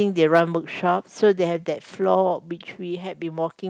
think they run workshop so they have that floor which we have been walking